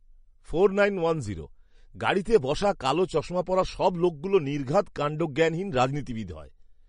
গাড়িতে বসা কালো চশমা পরা সব লোকগুলো নির্ঘাৎ কাণ্ডজ্ঞানহীন রাজনীতিবিদ হয়!